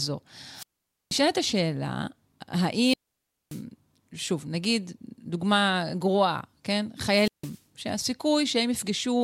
כזו. נשאלת השאלה, האם, שוב, נגיד דוגמה גרועה, כן? שהסיכוי שהם יפגשו